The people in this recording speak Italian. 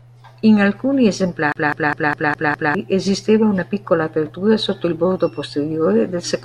In alcuni esemplari esisteva una piccola apertura sotto il bordo posteriore del secondo